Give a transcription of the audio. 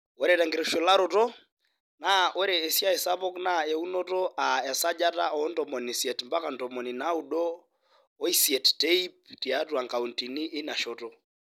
Ore tenkishularoto, naa ore esiaai sapuk naa eunoto aa esajata e 80-98 te ipp tiatua nkautini ina shoto.